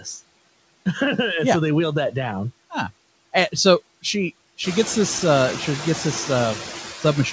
this. and yeah. so they wheeled that down. Huh. Eh, so she she gets this uh, she gets this uh, submachine